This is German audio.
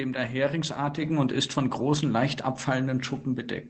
dem der Heringsartigen und ist von großen, leicht abfallenden Schuppen bedeckt.